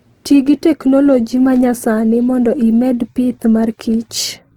Ti gi teknoloji ma nyasani mondo imed pith mar kich.